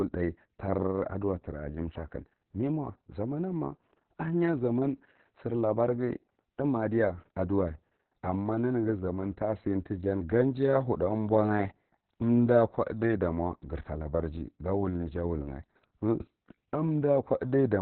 thá trar a duwa tra adi thùken me mo zamanan man, ahenye zaman siry labarghi thùm are zaman tasin tijan ganjay huthán bohgah umdi ako idai da mo greta labar gawulne ja wilgah, z umda ko idai da